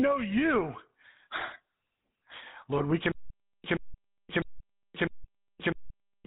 know you, Lord, we can